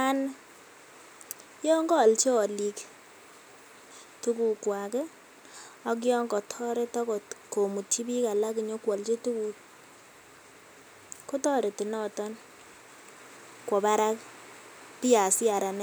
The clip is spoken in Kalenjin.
yongoolchi olik tugukwak ak yon kotoret agot komutyi biik alak konyokoalchi tuguk, kotoreti noton kwo barak biashara